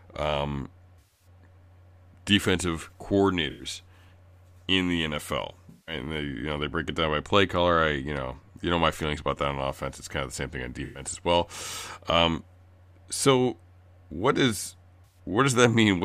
um, defensive coordinators in the NFL. right, and they you know they break it down by play caller. I you know you know my feelings about that on offense. It's kind of the same thing on defense as well. Um, so what is what does that mean? What